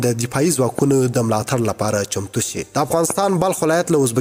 د دفاعي ځواکونو د ملاتړ لپاره چمتو شي د افغانستان بلخ ولایت له